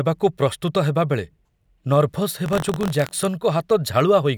ନେବାକୁ ପ୍ରସ୍ତୁତ ହେବାବେଳେ ନର୍ଭସ୍ ହେବା ଯୋଗୁଁ ଜ୍ୟାକସନ୍‌ଙ୍କ ହାତ ଝାଳୁଆ